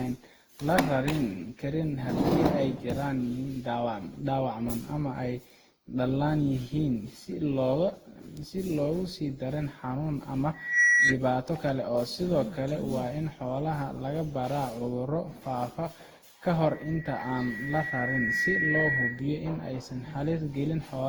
aan la rari karin haddii ay jiran yihiin dhaawacmaan ama ay daallan yihiin si aan loogu sii darin xanuun ama dhibaato kale sidoo kale waa in xoolaha laga baaraa cudurro faafa ka hor inta aan la rarinin si loo hubiyo in aysan halis gelin